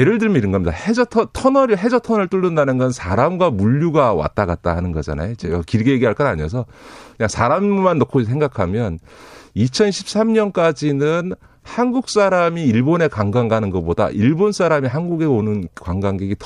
예를 들면 이런 겁니다. 해저 터, 널이 해저 터널 을 뚫는다는 건 사람과 물류가 왔다 갔다 하는 거잖아요. 제가 길게 얘기할 건 아니어서 그냥 사람만 놓고 생각하면 2013년까지는 한국 사람이 일본에 관광 가는 것보다 일본 사람이 한국에 오는 관광객이